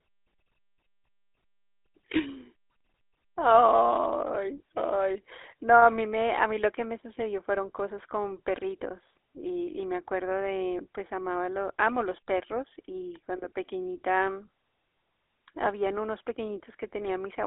Ay, ay. No, a mí me, a mí lo que me sucedió fueron cosas con perritos y, y me acuerdo de, pues amaba lo, amo los perros y cuando pequeñita mm, habían unos pequeñitos que tenían mis